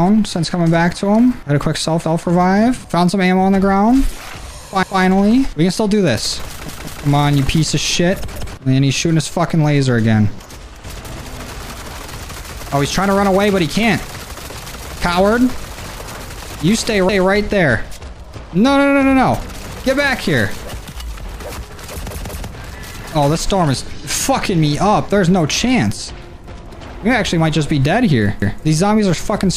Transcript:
down since coming back to him. Had a quick self-revive. Found some ammo on the ground. Finally. We can still do this. Come on, you piece of shit. And he's shooting his fucking laser again. Oh, he's trying to run away, but he can't. Coward. You stay right there. No, no, no, no, no. Get back here. Oh, this storm is fucking me up. There's no chance. We actually might just be dead here. These zombies are fucking